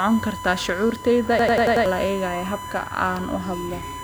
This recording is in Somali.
socon kartaa shucuurtayda la eegayo habka aan u hadlo